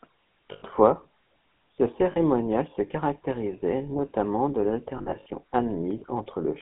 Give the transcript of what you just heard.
Toutefois, ce cérémonial se caractérisait notamment de l'alternation admise entre le